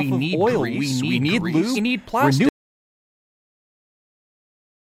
of oil. We need grease, we need lube, Renewable materials